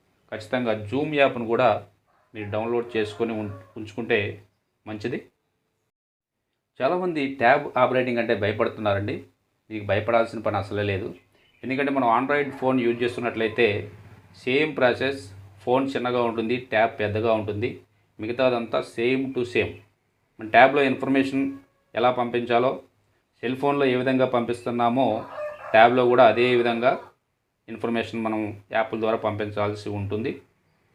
ఖచ్చితంగా జూమ్ యాప్ను కూడా మీరు డౌన్లోడ్ చేసుకొని ఉంచుకుంటే మంచిది చాలామంది ట్యాబ్ ఆపరేటింగ్ అంటే భయపడుతున్నారండి మీకు భయపడాల్సిన పని అసలే లేదు ఎందుకంటే మనం ఆండ్రాయిడ్ ఫోన్ యూజ్ చేస్తున్నట్లయితే సేమ్ ప్రాసెస్ ఫోన్ చిన్నగా ఉంటుంది ట్యాబ్ పెద్దగా ఉంటుంది మిగతాదంతా సేమ్ టు సేమ్ మన ట్యాబ్లో ఇన్ఫర్మేషన్ ఎలా పంపించాలో సెల్ ఫోన్లో ఏ విధంగా పంపిస్తున్నామో ట్యాబ్లో కూడా అదే విధంగా ఇన్ఫర్మేషన్ మనం యాప్ల ద్వారా పంపించాల్సి ఉంటుంది